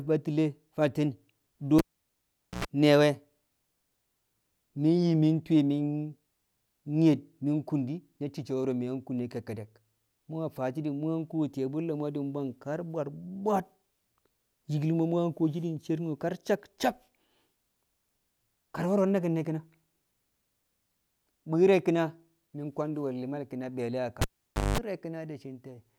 Batile fatti̱n do nee we̱ mi̱ yi mi̱ twi̱ mi̱ yed mi̱ kung di̱ na cicco wo̱ro̱ mi̱ yang kune kekkedek mu̱ we̱ faa di̱ mu̱ yang kuwo ti̱ye̱ bu̱lle̱ mu̱ bwang kar bwabwa yikil mo̱ mu̱ yang kuwoshi ncero kar saksak kar wo̱ro̱ naki̱n ne̱ ki̱na. Bwi̱i̱r re̱ ki̱na mi̱ kwangdi̱ we̱l li̱mbi̱l kɪna be̱e̱le̱ re̱ kịna di̱ shi̱ ntee?